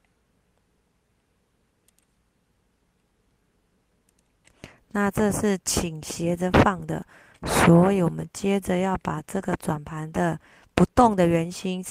那这是倾斜着放的，所以我们接着要把这个转盘的不动的圆心是